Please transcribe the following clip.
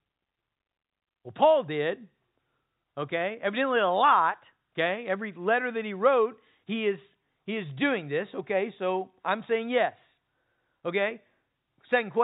Well, Paul did, okay, evidently a lot, okay, every letter that he wrote, he is he is doing this, okay, so I'm saying yes, okay. Second